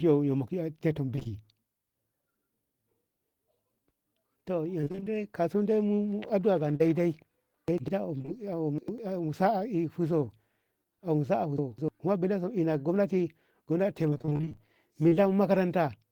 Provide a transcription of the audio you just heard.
bosho yomo aton bushi to yanzu de kasam de addua kam daidadaidai unmo sa'a fuzo unmo sa'a fuzo ma bida se ina gobnati dalo taimakatimu ni milla mu makaranta